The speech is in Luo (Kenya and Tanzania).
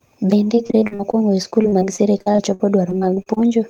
Bende gred mokwongo e skul mag sirkal chopo dwaro mag puonjo?